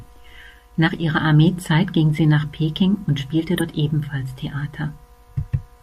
Nach ihrer Armeezeit ging sie nach Peking und spielte dort ebenfalls Theater.